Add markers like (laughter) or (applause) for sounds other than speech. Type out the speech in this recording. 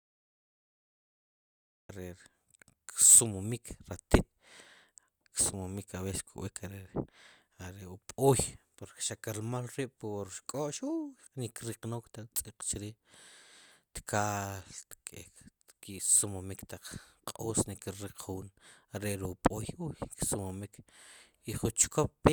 mas mas re' rik sumumik ratit (noise) sumumik a veces are' ri ub'oy poeque xaq ker mool rib' puwur k'ox nik riqnoktaq ri tz'i' chrij tkaal k eek ki' mumimik taq q'oos nik kir riq jun ere ri ub'oy ksumiumik y ju chop